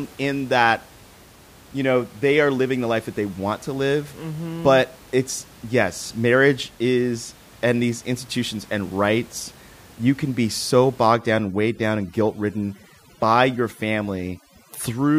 in that you know they are living the life that they want to live, mm-hmm. but it's yes, marriage is and these institutions and rights. You can be so bogged down, weighed down, and guilt ridden by your family through